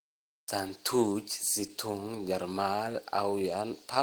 (Suddeutsche Zeitung - Jarmal) Aaway